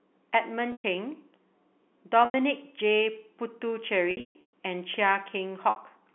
Edmund Cheng Dominic J Puthucheary and Chia Keng Hock